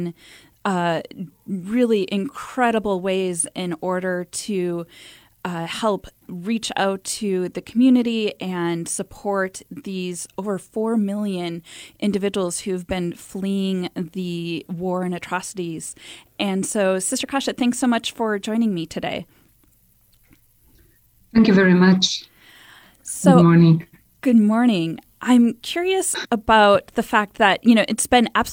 uh, really incredible ways in order to uh, help reach out to the community and support these over 4 million individuals who've been fleeing the war and atrocities. And so, Sister Kasha, thanks so much for joining me today. Thank you very much. So, Good morning. Good morning. I'm curious about the fact that, you know, it's been absolutely